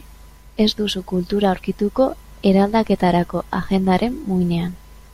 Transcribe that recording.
ez duzu kultura aurkituko eraldaketarako agendaren muinean.